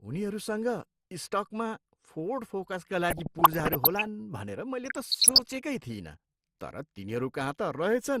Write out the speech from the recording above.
उनीहरूसँग स्टकमा फोर्ड फोकसका लागि पुर्जाहरू होलान् भनेर मैले त सोचेकै थिइनँ, तर तिनीहरूकहाँ त रहेछन्।